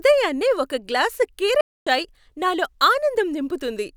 ఉదయాన్నే ఒక గ్లాసు కేరళ చాయ్ నాలో ఆనందం నింపుతుంది.